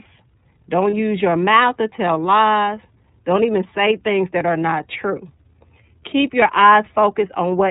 Don't use your mouth to tell lies. Don't even say things that are not true. Keep your eyes focused on what